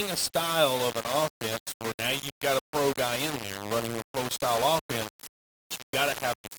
a style of an offense where now you've got a pro guy in there running a pro style offense, but you've got to have the